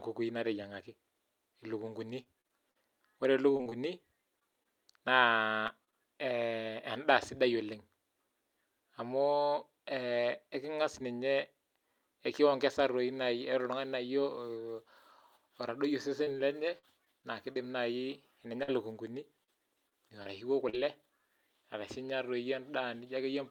nkukui nateyiangaki ore elukunguni naa endaa sidai oleng amu ore oltung'ani otadoyie osesen lenye ashu ewok kule arashu enyia endaa naijio